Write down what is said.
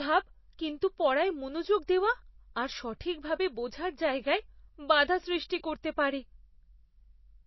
কিন্তু পড়ায় মনোযোগ দেওয়া আর সঠিকভাবে বোঝার জায়গায় বাধা সৃষ্টি করতে পারে।